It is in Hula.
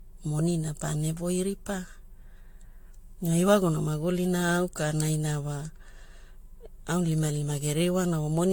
moni paene voi ripa. Ne ewagumona magulina aukana naina wa, aunilimalima geririwana wa moni